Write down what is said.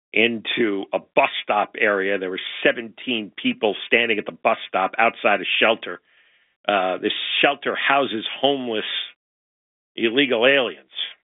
into a bus stop area. There were 17 people standing at the bus stop outside a shelter. Uh, this shelter houses homeless illegal aliens.